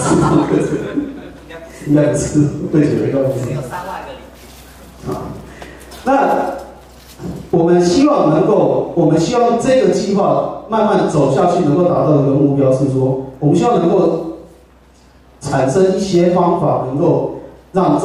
应该是被谁给弄走了？有三万个。啊，那我们希望能够，我们希望这个计划慢慢走下去，能够达到一个目标，是说。我们希望能够产生一些方法，能够让这